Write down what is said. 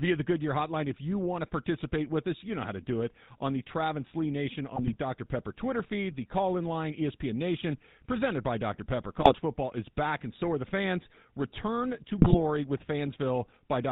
via the Goodyear Hotline. If you want to participate with us, you know how to do it on the Travis Lee Nation on the Dr Pepper Twitter feed, the call in line, ESPN Nation, presented by Dr. Dr. Pepper. College football is back, and so are the fans. Return to glory with Fansville by